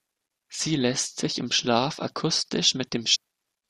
Sie lässt sich im Schlaf akustisch mit dem